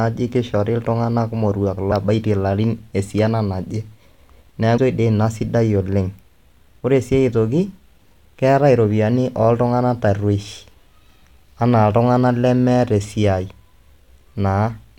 naaji kishori iltung'anak moruak loitabaitie larin esiana naje, neeku enkoitoi dii ina sidai oleng' . Ore sii aitoki, keetai iropiani ooltung'anak tarueshi anaa iltung'anak lemeeta esiai naa